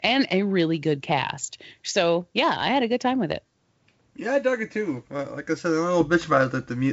and a really good cast. So yeah, I had a good time with it. Yeah, I dug it too. Uh, like I said, I'm a little bitch about it that the mu-